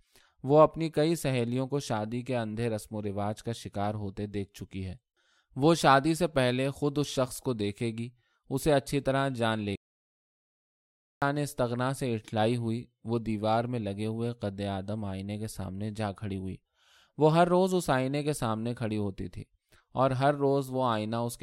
وہ اپنی کئی سہیلیوں کو شادی کے اندھے رسم و رواج کا شکار ہوتے دیکھ چکی ہے وہ شادی سے پہلے خود اس شخص کو دیکھے گی اسے اچھی طرح جان لے شان استغنا سے اٹھلائی ہوئی وہ دیوار میں لگے ہوئے قد آدم آئینے کے سامنے جا کھڑی ہوئی وہ ہر روز اس آئینے کے سامنے کھڑی ہوتی تھی اور ہر روز وہ آئینہ اس کے